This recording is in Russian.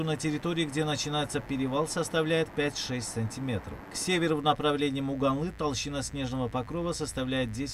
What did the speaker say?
на территории, где начинается перевал, составляет 5-6 сантиметров. К северу в направлении Муганлы толщина снежного покрова составляет